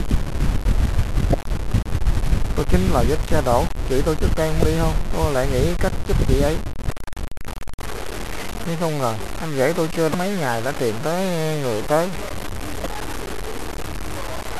Tôi chính là vết xe đổ Chị tôi trước đây muốn ly hôn Tôi lại nghĩ cách giúp chị ấy Nhưng không ngờ Anh rể tôi chưa mấy ngày đã tìm tới người tới